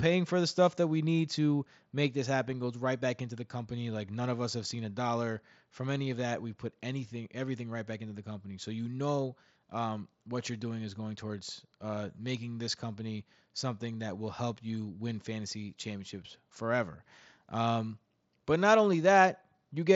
paying for the stuff that we need to make this happen. Goes right back into the company. Like none of us have seen a dollar from any of that. We put anything, everything right back into the company. So you know um, what you're doing is going towards uh, making this company something that will help you win fantasy championships forever. Um, but not only that, you get